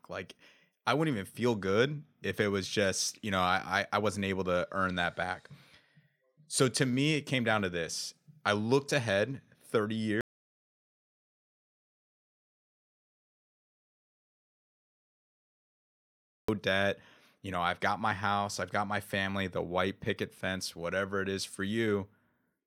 like, I wouldn't even feel good if it was just, you know, I, I wasn't able to earn that back. So to me, it came down to this. I looked ahead 30 years debt, you know, I've got my house, I've got my family, the white picket fence, whatever it is for you,